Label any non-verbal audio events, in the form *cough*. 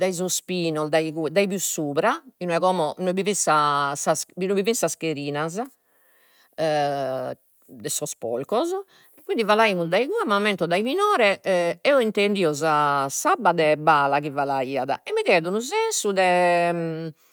dai sos pinos dai igue dai pius supra inue como, inue bi fit sa sas, inue bi fin sas cherinas, *hesitation* de sos porcos, quindi falaimus dai igue m'ammento dai minore, *hesitation* eo intendio sa s'abba de Bala chi falaiat e mi daiat unu sensu de